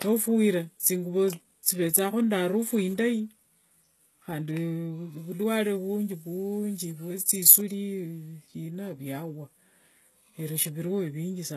Nofuira thinguvo thivethanga nde arufu indai handi vulwale vunji vunji vwethisuli vwashina vwawa. Rero shivirio vinji